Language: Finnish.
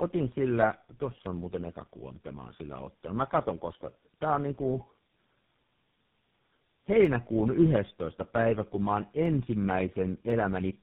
otin sillä, tossa on muuten eka kuva, mitä mä oon sillä ottanut. Mä katon, koska tää on niinku heinäkuun 11. päivä, kun mä oon ensimmäisen elämäni